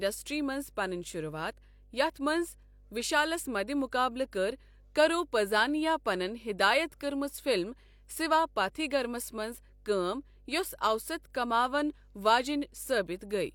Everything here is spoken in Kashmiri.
انڈسٹری منٛز پنٕنۍ شروٗعات، یَتھ منٛز وشالس مدٕمقابلہٕ کٔر کرو پزہانیاپنَن ہدایت کٔرمٕژ فِلم سِواپاتھیگرمَس منٛز کٲم، یۄس اوسط کماوَن واجیٚنۍ ثٲبت گٔیہ۔